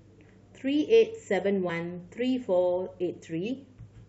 three eight seven one three four eight three